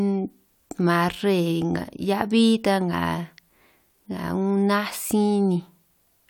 marree, nga hia'aj 'bí nga natsin.